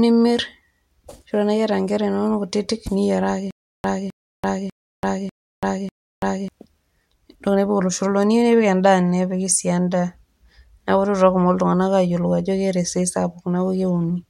nimir. ore tenaa iyeta nkera inonok kutitik niyieraki. nepiki sii edaa. neeku iterutua iltungank kumok ayiolou ajo keeta esiai sapuk neeku keuni.